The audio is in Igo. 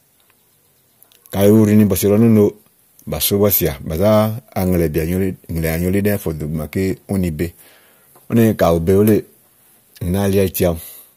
Kàɖi bɔ̀sì lɔ nó no bà sò bɔ̀sìà. Bà zá aŋlɛ̀bìà nyo elí ɖɛ́ɛ́ fò ìgbè màaké úni be. Úni kàɖi ù be wúléè ù náa li áyiti awu.